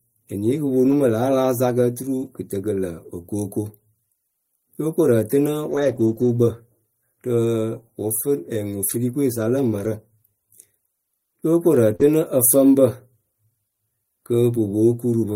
Eni we yɨ ponu mɨ lǝ̈ a láa zaŋ kɨ oturu kɨ tɨ kɨ lǝ okooko Yóo koru ǝtɨnɨ wɛɛkookookpǝ rɨ wʊ fɨ ɛɛ ŋwʊ firigoyɨ sa lǝ mǝrǝ Yóo koru ǝtɨnɨ ǝfǝŋbǝ. kɨ pɨ poo kuru pɨ